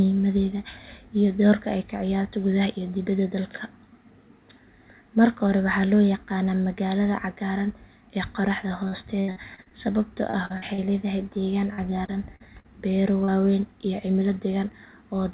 muhiimaddeeda iyo doorka ay ka ciyaarto gudaha iyo dibadda dalka. Marka hore waxaa loo yaqaanaa magaalada cagaaran ee qorraxda hoosteeda sababtoo ah waxay leedahay deegaan cagaaran, beero waaweyn iyo cimilo daggan oo